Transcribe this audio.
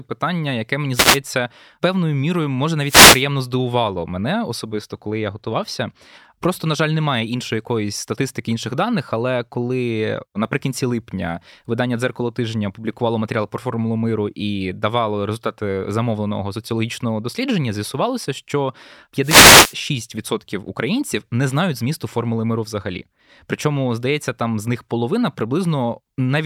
питання, яке мені здається, певною мірою може навіть неприємно здивувало мене особисто, коли я готувався. Просто, на жаль, немає іншої якоїсь статистики інших даних. Але коли наприкінці липня видання дзеркало тижня опублікувало матеріал про формулу миру і давало результати замовленого соціологічного дослідження, з'ясувалося, що 56% українців не знають змісту формули миру взагалі. Причому, здається, там з них половина приблизно навіть